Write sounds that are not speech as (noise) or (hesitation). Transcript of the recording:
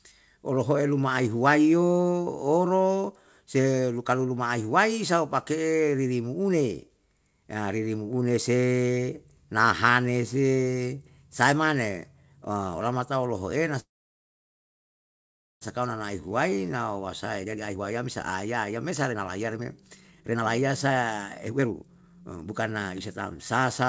oloheo luma ailuwai yo, oro, se kalu luma aihuwai sao pake ririmuune, (hesitation) ririmu une se, nahane se, sae mane (hesitation) olamata loho'e na sakau na nanai huwai nao wasae, jadi aihuwaiya me sa ahiya ahiya me sarenalaiya re me. Rena laiya sa ehueru, (hesitation) buakn na isa tam sa sa